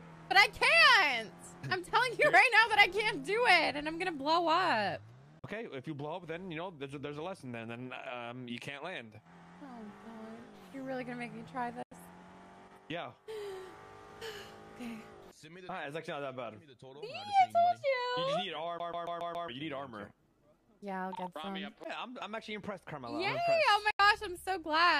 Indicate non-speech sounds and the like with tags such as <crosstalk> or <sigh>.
But I can't! I'm telling you right now that I can't do it and I'm gonna blow up. Okay, if you blow up, then you know there's a, there's a lesson then. Then um, you can't land. You're really gonna make me try this? Yeah. <gasps> okay. Alright, ah, it's actually not that bad. Yeah, I told you! You just need armor. You need armor. Yeah, I'll get some. Yeah, I'm, I'm actually impressed, Carmella. Yay! impressed. Oh my gosh, I'm so glad.